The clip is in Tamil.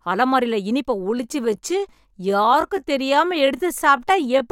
அலமாரில இனிப்ப ஒளிச்சு வெச்சு, யாருக்கும் தெரியாம எடுத்து சாப்ட்டா,